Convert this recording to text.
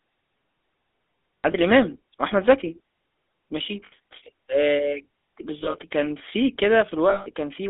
عادل امام واحمد زكي ماشي آه، بالظبط كان في كده في الوقت كان في